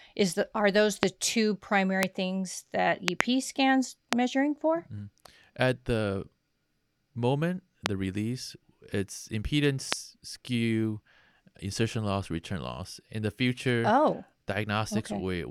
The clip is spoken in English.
Is the are those the two primary things that EP scans measuring for? Mm. At the moment, the release, it's impedance, skew, insertion loss, return loss. In the future, oh, diagnostics, okay. we,